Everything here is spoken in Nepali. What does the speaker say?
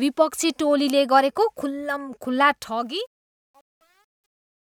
विपक्षी टोलीले गरेको खुल्लमखुल्ला ठगी अपमानजनक थियो।